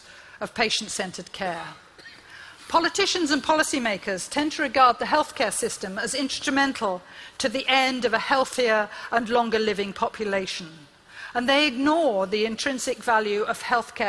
of patient-centred care. Politicians and policymakers tend to regard the healthcare system as instrumental to the end of a healthier and longer living population. And they ignore the intrinsic value of healthcare